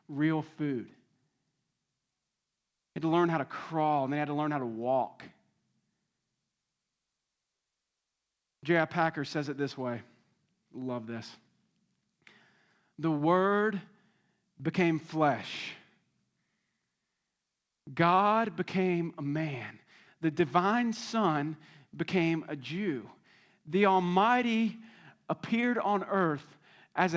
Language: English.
real food. He had to learn how to crawl, and they had to learn how to walk. J.I. Packer says it this way. Love this. The Word became flesh. God became a man. The divine Son became a Jew. The Almighty appeared on earth as